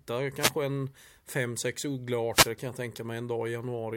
hitta kanske en fem sex ugglearter kan jag tänka mig en dag i januari.